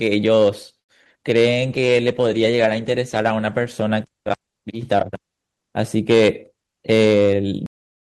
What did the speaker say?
que ellos creen que le podría llegar a interesar a una persona turista, Así que eh,